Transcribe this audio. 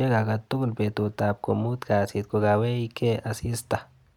akatukul betutap komut kasit kokawechke asista.